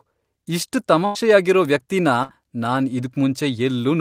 ಇಷ್ಟ್ ತಮಾಷೆಯಾಗಿರೋ ವ್ಯಕ್ತಿನ ನಾನ್ ಇದುಕ್ಮುಂಚೆ ಎಲ್ಲೂ